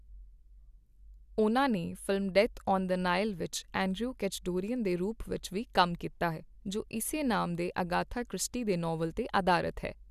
ਉਹਨਾਂ ਨੇ film Death on the Nile ਵਿੱਚ ਐਂਡਰਿਊ ਕੈਚਡੌਰੀਅਨ ਦੇ ਰੂਪ ਵਿੱਚ ਵੀ ਕੰਮ ਕੀਤਾ ਹੈ, ਜੋ ਇਸੇ ਨਾਮ ਦੇ ਅਗਾਥਾ ਕ੍ਰਿਸਟੀ ਦੇ ਨਾਵਲ 'ਤੇ ਅਧਾਰਤ ਹੈ।